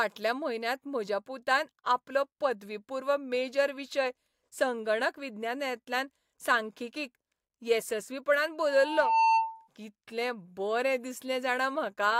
फाटल्या म्हयन्यांत म्हज्या पुतान आपलो पदवीपूर्व मेजर विशय संगणक विज्ञानांतल्यान सांख्यिकींत येसस्वीपणान बदल्लो. कितलें बरें दिसलें जाणां म्हाका?